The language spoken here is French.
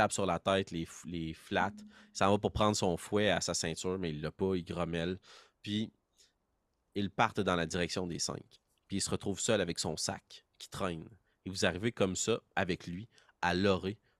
tape sur la tête, les, les flatte. Mm. Ça va pour prendre son fouet à sa ceinture, mais il l'a pas, il grommelle. Puis, ils partent dans la direction des cinq. Puis, il se retrouve seul avec son sac qui traîne. Et vous arrivez comme ça, avec lui, à l'orée